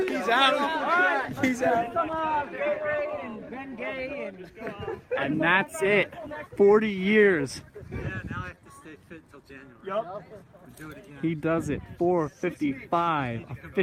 He's out. He's out. Come on, and Bengay and. And that's it. 40 years. Yeah, now I have to stay fit until January. Yep. do it again. He does it. 455